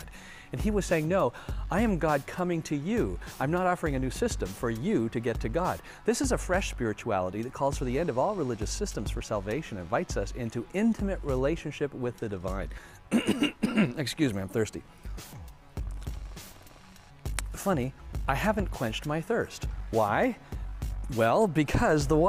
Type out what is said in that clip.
And he was saying, No, I am God coming to you. I'm not offering a new system for you to get to God. This is a fresh spirituality that calls for the end of all religious systems for salvation, invites us into intimate relationship with the divine. Excuse me, I'm thirsty. Funny, I haven't quenched my thirst. Why? Well, because the